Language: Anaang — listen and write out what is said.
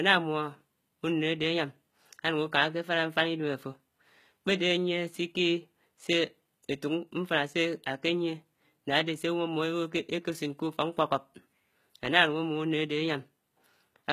ànà mum unèn ádé áyám ánuk àkà ákè áfànà mfànà Idèm àfò, kpédè ánìè síkí sé étòk mfànà sè ákè niè, yàk àdé sē èbò kè umum ákè sin kè ufók mkpòkòp, áná ánuk ámum unèn ádè áyám